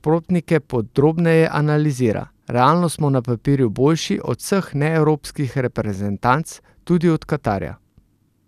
nasprotnike podrobneje analizira: "Realno smo na papirju boljši od vseh neevropskih reprezentanc, tudi od Katarja.